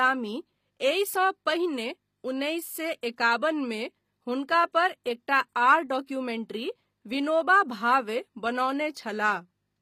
बदामी एहिसँ पहिने उन्नैस सए एकाबन मे हुनका पर एकटा आर डॉक्यूमेंट्री विनोबा भावे बनौने छलाह।